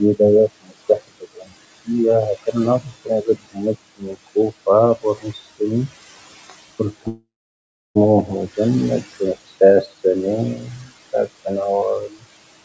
ⴱⵉⵍⴰⵢⴰⵜ ⵎⵓⵜⴰⵀⵉⴷⴰ ⴷⵀⴰ ⴰⵎⴻⵔⵉⴽⵉⴰ ⵀⴰⴽⴰⵔⵏⴰ ⵜⴰⵏⴻⵣⴰⴷ ⴷⵓⵏⴰⴷ ⵏⵉⵍ ⴽⵓⴼⴰ ⴳoⵔⵎⵙⵉⵏ ⵓⵔⵜⵎoⵀoⵓⴷⴰⵏ ⴰⴷ ⴷⵓⵏⴰⴷ ⵙⴰⵙⴰⵏⴻ ⴷⵀⴰ ⴳⵏⴰⵡⴰⵏ